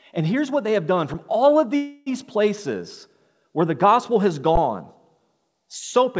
And here's what they have done from all of these places where the gospel has gone Sopater